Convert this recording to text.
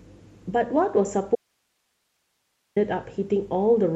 but what was supposed ended up hitting all the